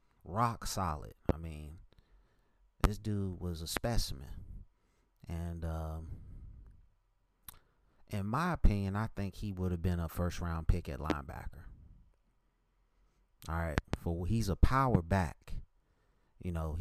rock solid. I mean, this dude was a specimen. And um, in my opinion, I think he would have been a first round pick at linebacker. All right, for he's a power back. You know,